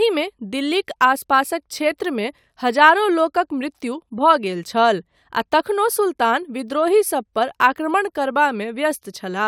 जाहिमे दिल्लीक आसपासक क्षेत्रमे हजारो लोकक मृत्यु भऽ गेल छल आ तखनो सुल्तान विद्रोहीसब पर आक्रमण करबामे व्यस्त छलाह।